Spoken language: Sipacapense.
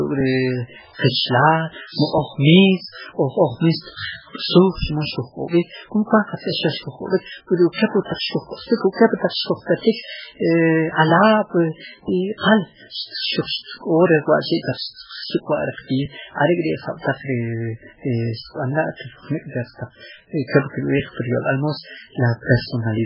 ruk'ri qichilaal mu oj miss oj miis xtiq b'suj chemo xkuj k'ob'ik kum kwaant xaq xkuj k'ob'ik ruk' kep wu taq xkuj k'osbik o kep wu taq xkuj petik e alab' i qal xuq k'o re wa'chi' xtiq suk'b'a riq b'iid are'k'ri ri jab'taq xtiq b'anla' jnik'kepli kirb'iij kepli qb'iij pur yolb'al moos la personaliad